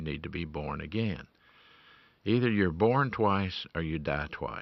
need to be born again. Either you're born twice or you die twice.